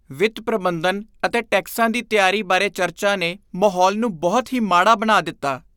ਵਿੱਤ ਪ੍ਰਬੰਧਨ ਅਤੇ ਟੈਕਸਾਂ ਦੀ ਤਿਆਰੀ ਬਾਰੇ ਚਰਚਾ ਨੇ ਮਾਹੌਲ ਨੂੰ ਬਹੁਤ ਹੀ ਮਾੜਾ ਬਣਾ ਦਿੱਤਾ।